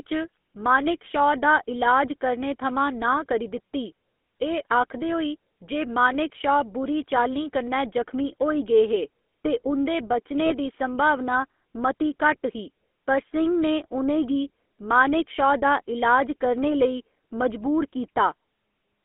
च मानेकशॅा दा इलाज करने थमां नांह् करी दित्ती, एह् आखदे होई जे मानेकशॅा बुरी चाल्लीं कन्नै जखमी होई गे हे ते उं'दे बचने दी संभावना मती घट्ट ही, पर सिंह ने उ'नें गी मानेकशॅा दा इलाज करने लेई मजबूर कीता।